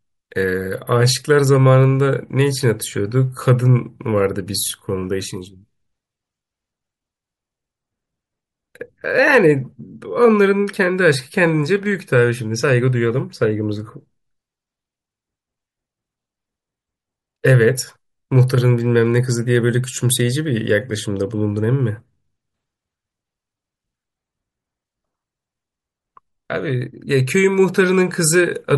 e, aşıklar zamanında ne için atışıyordu? Kadın vardı biz konuda işin içinde. Yani onların kendi aşkı kendince büyük tabii şimdi saygı duyalım saygımızı. ko- Evet muhtarın bilmem ne kızı diye böyle küçümseyici bir yaklaşımda bulundun emin mi? Abi ya köyün muhtarının kızı